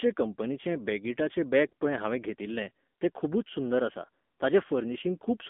कंपनीचें बेगिटाचें बॅग पळय हांवें घेतिल्लें, तें खुबूच सुंदर आसा, ताचें फर्निशिंग खूब